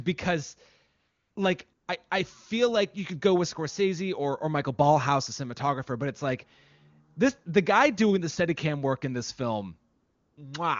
because like I, I feel like you could go with Scorsese or or Michael Ballhaus, the cinematographer, but it's like this the guy doing the Steadicam work in this film, wow